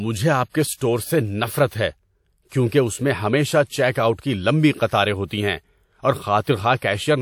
مجھے آپ کے اسٹور سے نفرت ہے کیونکہ اس میں ہمیشہ چیک آؤٹ کی لمبی قطاریں ہوتی ہیں اور خاطر خواہ کیشیئر